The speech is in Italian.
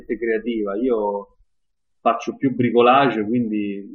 creativa. Io faccio più bricolage, quindi